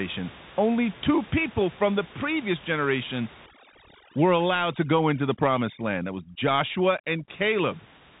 Only two people from the previous generation were allowed to go into the promised land. That was Joshua and Caleb.